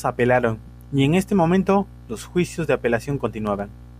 apelaron y en este momento los juicios de apelación continuaban.